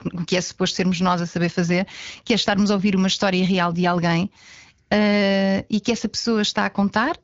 o que é suposto sermos nós a saber fazer, que é estarmos a ouvir uma história real de alguém uh, e que essa pessoa está a contar,